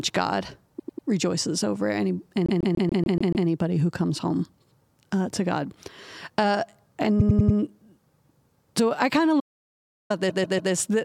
God rejoices over any anybody who comes home uh, to God. Uh, and so I kind of about this. That,